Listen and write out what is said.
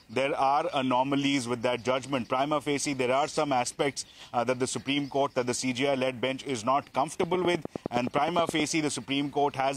there are anomalies with that judgment. Prima facie, there are some aspects uh, that the Supreme Court, that the CJI-led bench is not comfortable with. And prima facie, the Supreme Court has